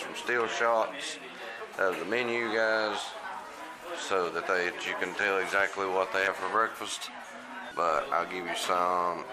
some steel shots of the menu, guys so that they you can tell exactly what they have for breakfast. But I'll give you some